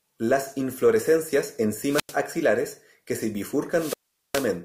Las inflorescencias en cimas axilares, que se bifurcan repetidamente.